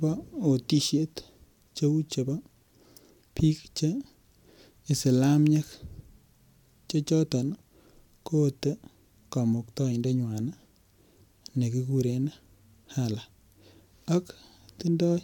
otishet cheu chepo piik che isilamiek che choton koote kamuktaindet ngw'an nekiguren Ala ak tindoy